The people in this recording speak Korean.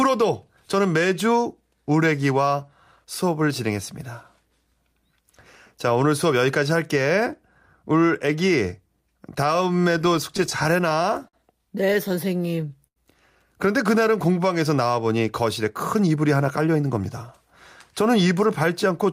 후로도 저는 매주 우레기와 수업을 진행했습니다. 자 오늘 수업 여기까지 할게. 울 애기 다음에도 숙제 잘해놔. 네 선생님. 그런데 그날은 공부방에서 나와보니 거실에 큰 이불이 하나 깔려 있는 겁니다. 저는 이불을 밟지 않고